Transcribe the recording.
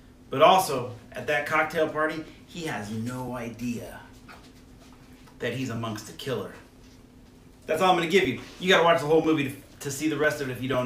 But also, at that cocktail party, he has no idea that he's amongst the killer. That's all I'm going to give you. You got to watch the whole movie to, to see the rest of it if you don't